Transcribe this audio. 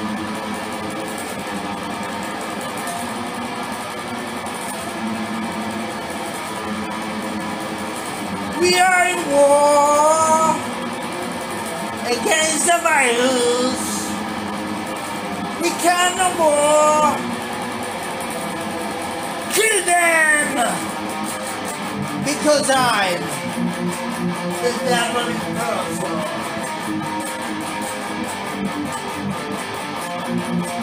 We are in war against the virus. We can no more kill them because I'm the devil in person.